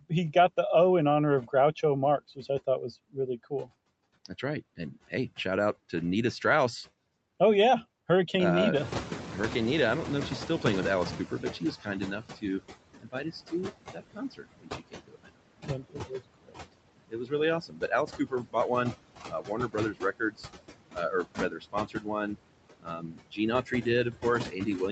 he got the O in honor of Groucho Marx, which I thought was really cool. That's right. And hey, shout out to Nita Strauss. Oh yeah, Hurricane uh, Nita. Hurricane Nita. I don't know if she's still playing with Alice Cooper, but she was kind enough to invite us to that concert when she came through Atlanta. And it was great. It was really awesome. But Alice Cooper bought one. Uh, Warner Brothers Records, uh, or rather, sponsored one. Um, Gene Autry did, of course. Andy Williams